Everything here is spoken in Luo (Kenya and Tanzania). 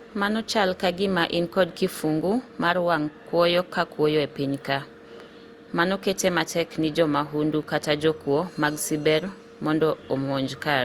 mano chal kagima in kod kifungu mar wang' kwoyo ka kwoyo epiny ka. Mano kete matek ni jomahundu kata jokuo mag ciber mondo omonj kari